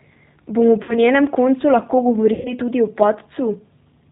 Bomo njenem koncu lahko govorili tudi o padcu?